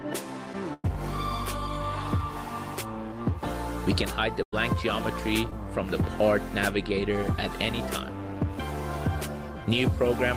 We can hide the blank geometry from the part navigator at any time. New program